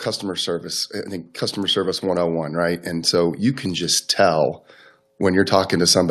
customer service i think customer service 101 right and so you can just tell when you're talking to somebody